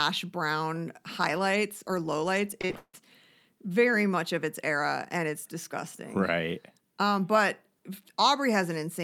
ash brown highlights or lowlights. It's very much of its era, and it's disgusting. Right. Um, but Aubrey has an insane